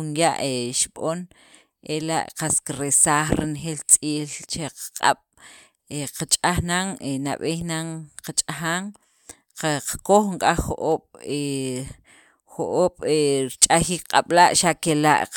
ya' he xb'on, ela' qas kirelsaj renejeel tz'iil che qaqab', qach'ajnan nab'eey qach'ajan, qakojon k'aj jo'oob' he jo'oob' ch'ajiik q'ab' la', xa' kela'